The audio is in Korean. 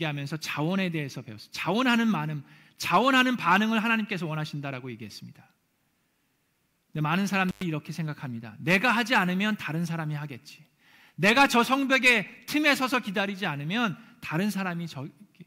얘기하면서 자원에 대해서 배웠어요. 자원하는 많음, 자원하는 반응을 하나님께서 원하신다라고 얘기했습니다. 근데 많은 사람들이 이렇게 생각합니다. 내가 하지 않으면 다른 사람이 하겠지. 내가 저 성벽의 틈에 서서 기다리지 않으면 다른 사람이 저,